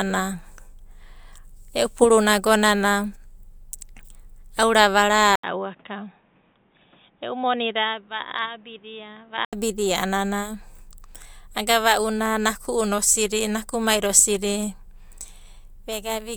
agonana, e'u puruna agonana aurava va ra'au aka. E'u monida a'abidia a'anana, agava'una, naku'una osidi, nakumaida osidi vega